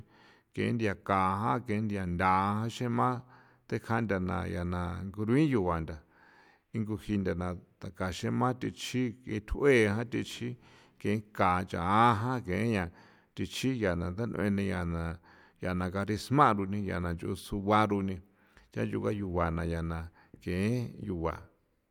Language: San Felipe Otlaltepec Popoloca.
ke nthia ka jan ke nthia ntha jan xeman tekjan nda na ya na ngruin yugua ntha nguji ndana taka xema thichi gitu t'ue ja thichi ken ka cha ajan yeña thixi ya na ndan'ue ni a na ya na garisma' runi ya na nch'u sugua runi tjayu bayugua na ya na ken yugua.